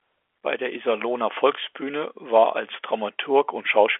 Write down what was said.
Bei der Iserlohner Volksbühne war als Dramaturg und Schauspieler